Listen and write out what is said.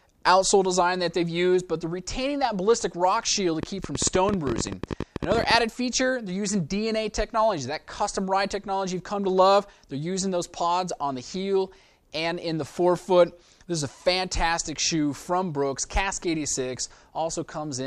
outsole design that they've used, but they're retaining that ballistic rock shield to keep from stone bruising. Another added feature, they're using DNA technology, that custom ride technology you've come to love. They're using those pods on the heel and in the forefoot. This is a fantastic shoe from Brooks, Cascadia 6, also comes